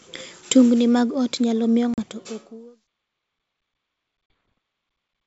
Tungni mag ot nyalo miyo ng'ato ok wuo gi nyawadgi korka bedoe achiel.